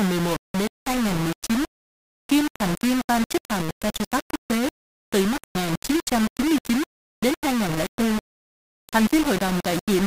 2011 đến 2019, kiêm thành viên Ban chấp hành Caritas Quốc tế từ năm 1999 đến 2004, thành viên hội đồng đại diện